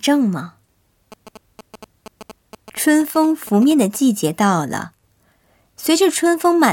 症吗？春风拂面的季节到了，随着春风满